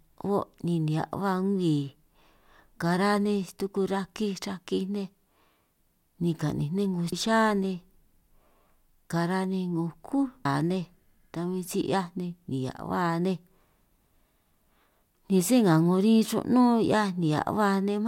o' ni nihia' ba ngwii kara nej stuku rakij rakij nej ni ka'ninj nej 'ngo xihia nej kara' nej 'ngo kú raa nej, ta bin si 'hiaj nej ni nihia' baj nej, ni sé nga 'ngo rin ru'nún 'hiaj ba nihia' nej